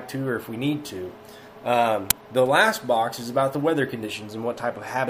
to or if we need to. Um, the last box is about the weather conditions and what type of